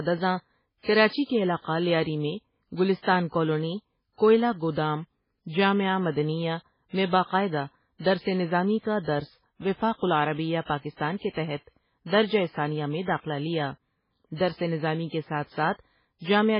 از آں کراچی کے علاقہ لیاری میں گلستان کالونی، کوئلہ گودام، جامعہ مدنیہ، میں باقاعدہ درسِ نظامی کا درس وفاق العربیہ پاکستان کے تحت درجہ ثانیہ میں داخلہ لیا درس نظامی کے ساتھ ساتھ جامعہ